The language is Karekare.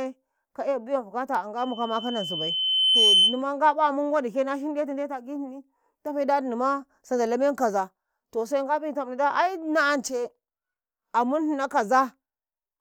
ka e biyan bukata anga mukama ka nansibai to dini ma ngaban mun wadike nashinɗetu ndetu a gihini ɗafe da innima sandalamen kaza to sen ngaƃi tamni nda aidina ance amunhina kaza